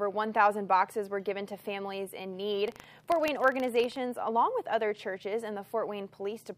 1,000 boxes were given to families in need. Fort Wayne organizations, along with other churches and the Fort Wayne Police